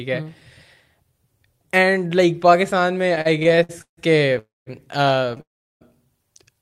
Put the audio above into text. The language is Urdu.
ہے اینڈ ہاں۔ لائک پاکستان میں آئی گیس کہ